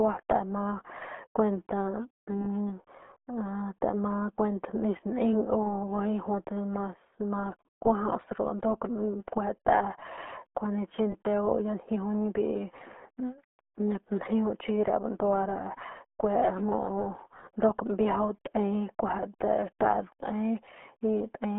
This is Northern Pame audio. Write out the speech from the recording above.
te ma ma nes neng bijiy mas ma kuajuts ru nduk kueje nkjuande chini nteu ya njiujuñ biu nep njeu chi re bandua re kueje muu nduk mbiaju tep